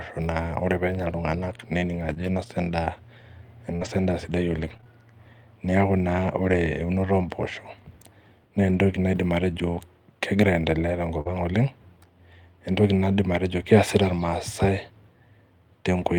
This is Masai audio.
naa ore peenya iltung'anak nening ajo inosa endaa einosa endaa sidai oleng niaku naa ore eunoto ompoosho nentoki naidim atejo kegira aendelea tenkop ang oleng entoki naidim atejo kiasita irmaasae tenkoitoi